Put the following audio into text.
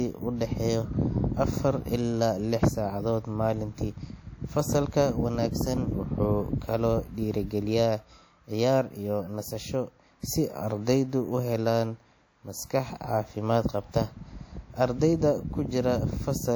u dhexeeya afar ilaa lix saacadood maalintii. Fasalka wanaagsan wuxuu kaloo dhiirrigeliyaa ciyaar iyo nasasho si ardaydu u helaan maskax caafimaad qabta. Ardayda ku jira fasal